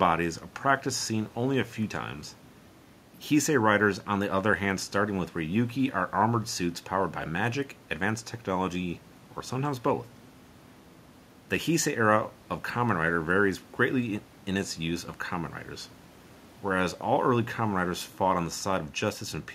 bodies, a practice seen only a few times. Heisei riders, on the other hand, starting with Ryuki, are armored suits powered by magic, advanced technology, or sometimes both. The Heisei era of Kamen Rider varies greatly in its use of Kamen Riders. Whereas all early Kamen Riders fought on the side of justice and